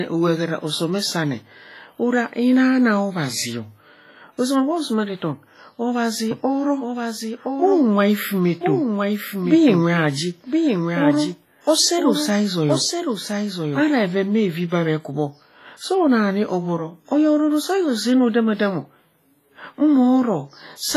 ne. ohahara osome ara inana obhazi, ozama bho somarethan obhazi oro bhunwe aifumeto bhinwe aji aro asse roso izaio ara bhevenbhavi babhe kubho sao naa ani obhoro. aye aro rosa izai saam rodaa madam mo. moo ro saa